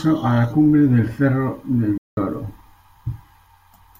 a la cumbre del Cerro del Toro.